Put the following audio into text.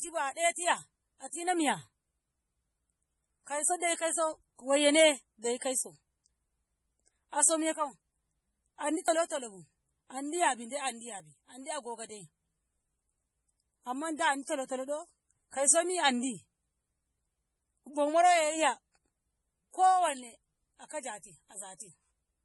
bu adai tiya, atina miya kausodo- kauso goyyene beikauso, asomiya kau andi talotalo bu yabi dai andi yabi andi agoga dai amma da andi talotalo do? kausomi andi bomara yoyiyya kowane akajati a zati.